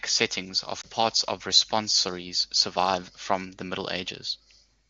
settings of parts of responsories survive from the Middle Ages.